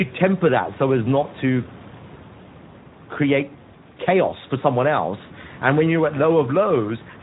temper that so as not to create chaos for someone else? And when you're at low of lows,